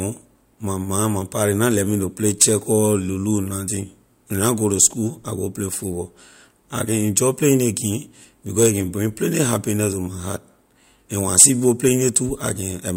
my ma my pa ley na leh me to play checker lulu nothing if I na go to school I go play football I can enjoy playing ley game because a can bring plenty happiness to my heart and when I see people play it too I can